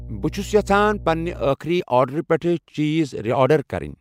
بہٕ چھس یژھان پننہِ أخری آرڈرٕ پٮ۪ٹھ چیٖز رِ آرڈر کَرٕنۍ